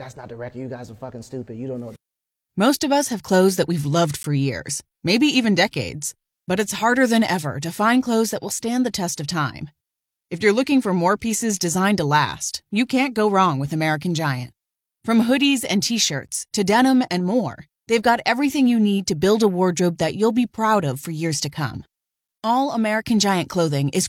that's not the record. You guys are fucking stupid. You don't know. Most of us have clothes that we've loved for years, maybe even decades, but it's harder than ever to find clothes that will stand the test of time. If you're looking for more pieces designed to last, you can't go wrong with American Giant. From hoodies and t shirts to denim and more, they've got everything you need to build a wardrobe that you'll be proud of for years to come. All American Giant clothing is